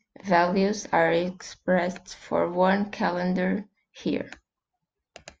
Values are expressed for one calendar year.